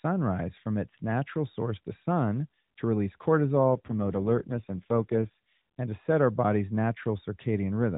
sunrise, from its natural source, the sun, to release cortisol, promote alertness and focus, and to set our body's natural circadian rhythm.